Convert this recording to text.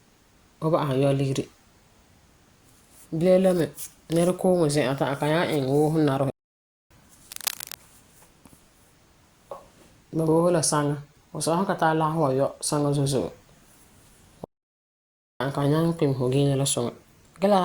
fu wan ba'am yɔ ligeri. Bilam la me, nɛrekuuŋɔ zi'an, fu ta'am kan nyaŋɛ iŋɛ wuu fum boti Ba bo fu la saŋa. Fu san ka tara lagefɔ n wan yɔ saŋa zo'e zo'e, fu ta'am kan nyaŋɛ kpemese fu inŋa la. Gee la